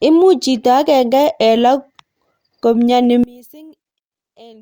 Imuch chito agenge eng lo komnyeni mising eng